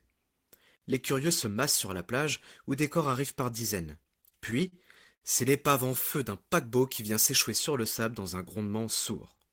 Les curieux se massent sur la plage où des corps arrivent par dizaines. Puis, c'est l'épave en feu d'un paquebot qui vient s'échouer sur le sable dans un grondement sourd.